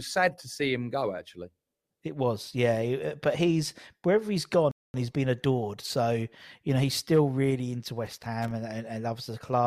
was sad to see him go actually. It was, yeah. Uh, but he's wherever he's gone, he's been adored. So you know, he's still really into West Ham and, and, and loves the club.